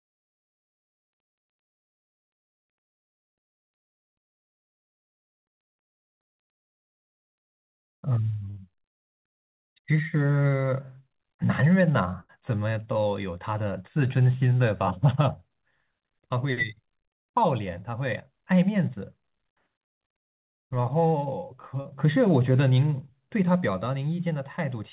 嗯。其实男人呐、怎么都有他的自尊心，对吧？他会好脸，他会爱面子，然后可可是我觉得您对他表达您意见的态度其